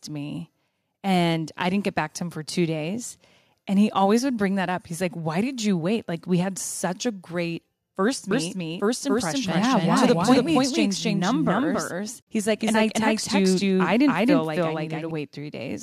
me and I didn't get back to him for two days. And he always would bring that up. He's like, Why did you wait? Like, we had such a great first meet, first impression. Yeah, why? To the point we exchanged numbers. He's like, and I text you. I didn't feel like I needed to wait three days.